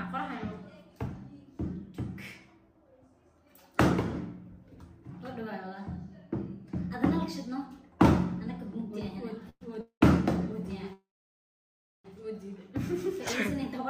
قرح